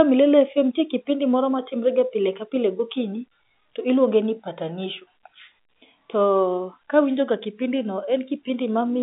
milele fm nitie kipindi moro matimrega pile ka pile gokinyi, to iluonge ni patanisho, to kawinjoga kipindi no en kipindi mamiyaga